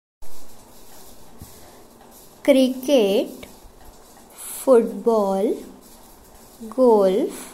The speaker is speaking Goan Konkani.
cricket, football, golf,